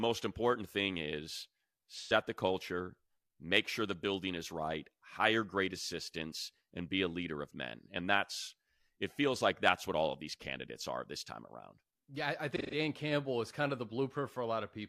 most important thing is set the culture, make sure the building is right, hire great assistants, and be a leader of men. And that's it feels like that's what all of these candidates are this time around. Yeah, I think Dan Campbell is kind of the blueprint for a lot of people,